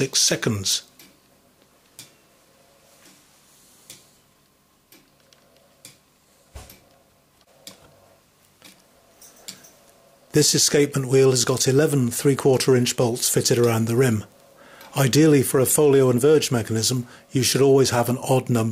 seconds. This escapement wheel has got 11 3-quarter inch bolts fitted around the rim. Ideally for a foliot and verge mechanism, you should always have an odd number